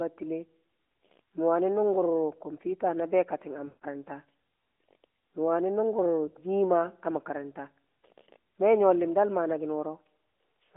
battite, mi wani nugur bita na bekatu a makaranta mi wai nugur nyi mah a makaranta me nyo limdal ma nakin woro